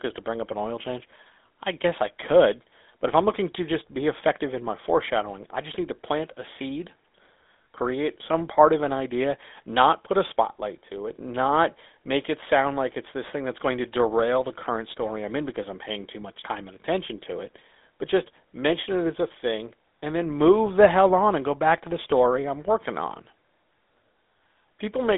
is to bring up an oil change. I guess I could. But if I'm looking to just be effective in my foreshadowing, I just need to plant a seed create some part of an idea, not put a spotlight to it, not make it sound like it's this thing that's going to derail the current story I'm in because I'm paying too much time and attention to it, but just mention it as a thing and then move the hell on and go back to the story I'm working on. People make